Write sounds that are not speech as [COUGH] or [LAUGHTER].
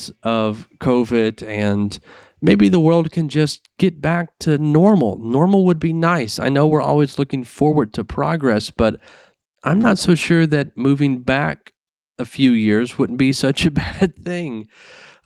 of COVID and maybe the world can just get back to normal. Normal would be nice. I know we're always looking forward to progress, but I'm not so sure that moving back a few years wouldn't be [LAUGHS] such a bad thing.